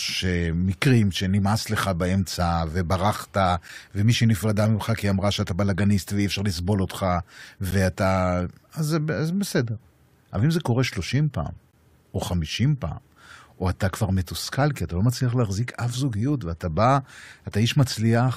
אה, מקרים שנמאס לך באמצע וברחת, ומישהי נפרדה ממך כי היא אמרה שאתה בלאגניסט ואי אפשר לסבול אותך, ואתה... אז, זה בסדר. אבל אם זה קורה 30 פעם, או 50 פעם, או אתה כבר מתוסכל, כי אתה לא מצליח להחזיק אף זוגיות, ואתה בא, אתה איש מצליח,